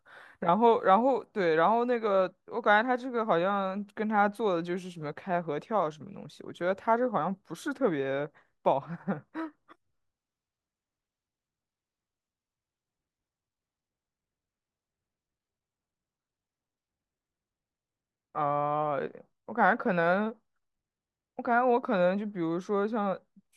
然后然后对，然后那个我感觉他这个好像跟他做的就是什么开合跳什么东西，我觉得他这个好像不是特别爆 啊，我感觉可能。我感觉我可能就比如说像